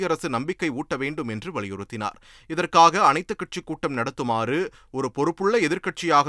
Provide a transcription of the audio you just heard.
அரசு நம்பிக்கை ஊட்ட வேண்டும் என்று வலியுறுத்தினார் இதற்காக அனைத்துக் கட்சி கூட்டம் நடத்துமாறு ஒரு பொறுப்புள்ள எதிர்க்கட்சியாக